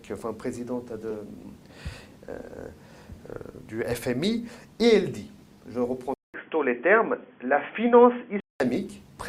enfin, présidente de, euh, du FMI, et elle dit, je reprends texto les termes, la finance islamique